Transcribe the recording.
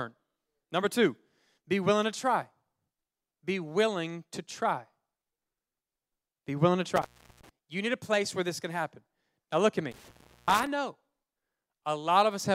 Number two, be willing to try. Be willing to try. Be willing to try. You need a place where this can happen. Now, look at me. know a lot of us have